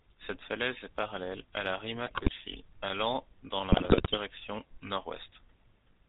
Cette falaise est parallèle à la Rima Cauchy allant dans la direction nord-ouest.